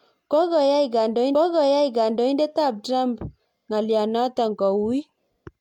Kokoyai kandoinatet ab Trump ng'alyanoto kouit